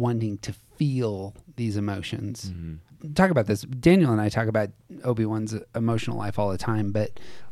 wanting to feel these emotions. Mm-hmm talk about this. Daniel and I talk about Obi Wan's emotional life all the time, but